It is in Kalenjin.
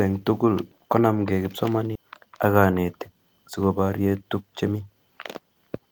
eng tukul konamkei kipsomaninik ak kanetik sikoparie tukche iimi